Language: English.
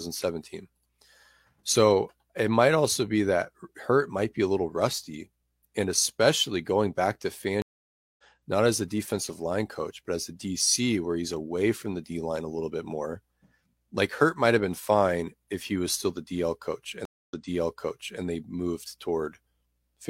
2017. So it might also be that Hurtt might be a little rusty, and especially going back to Fangio, not as a defensive line coach, but as a DC, where he's away from the D line a little bit more like Hurtt might have been fine if he was still the DL coach and they moved toward